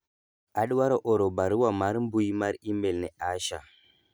adwaro oro barua mar mbui mar email ne Asha